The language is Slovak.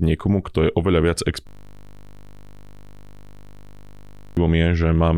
k niekomu, kto je oveľa viac expert pozitívom je, že máme